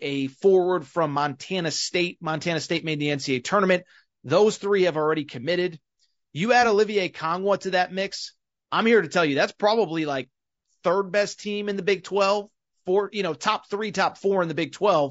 a forward from Montana State. Montana State made the NCAA tournament. Those three have already committed. You add Olivier Nkamhoua to that mix. I'm here to tell you that's probably like third best team in the Big 12 four, you know, top three, top four in the Big 12.